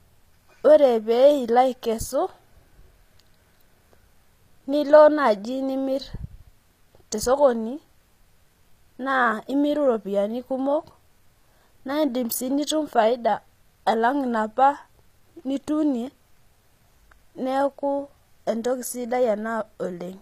ore pilo akesu nilo naji nimir tosokoni na imiru ropiyiani kumok na indim si nitum faida alang naapa nituunie neaku entoki sidai ena oleng